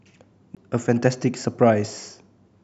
a fantastic surprise